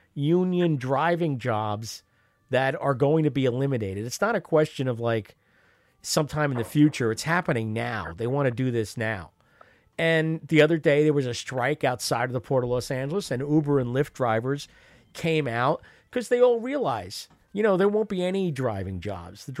union driving jobs that are going to be eliminated. It's not a question of like sometime in the future. It's happening now. They want to do this now. And the other day there was a strike outside of the port of Los Angeles and Uber and Lyft drivers came out because they all realize you know, there won't be any driving jobs. The